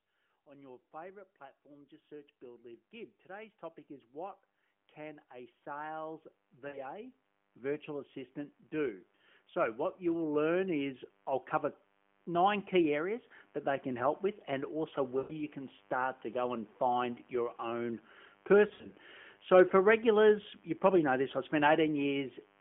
on your favorite platform? Just search Build, Live, Give. Today's topic is what can a sales VA, virtual assistant, do? So, what you will learn is I'll cover nine key areas that they can help with, and also where you can start to go and find your own person. So, for regulars, you probably know this, I spent 18 years